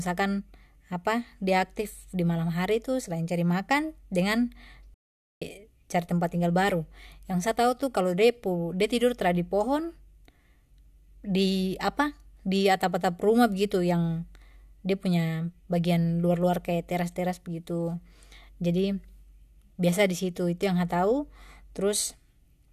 misalkan dia aktif di malam hari tu selain cari makan dengan cari tempat tinggal baru. Yang sa tahu tu kalo de pu, de tidur tra di pohon, di di atap-atap ruma begitu yang da punya bagian luar-luar kaya teras-teras begitu, jadi biasa di situ. itu yang sa tau. Trus,